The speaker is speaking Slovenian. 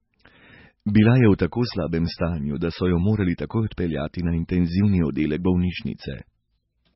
Bila je v tako slabem stanju, da so jo morali takoj odpeljati na intenzivni oddelek bolnišnice.